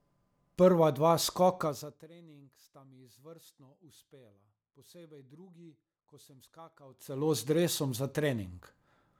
Prva dva skoka za trening sta mi izvrstno uspela, posebej drugi, ko sem skakal celo z dresom za trening.